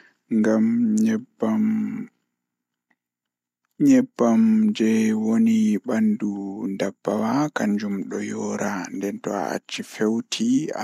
hakkilagol e njarɗi, njikataaɗo goongɗi. Nde e waɗi wattan, ko waɗa